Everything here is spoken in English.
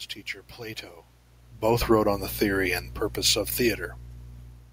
teacher Plato both wrote on the theory and purpose of theatre.